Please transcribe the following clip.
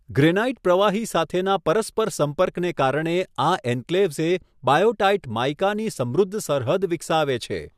Granite પ્રવાહી સાથેના પરસ્પર સંપર્કને કારણે, આ એન્ક્લેવ્સે બાયોટાઈટ માઇકાની સમૃદ્ધ સરહદ વિકસાવે છે.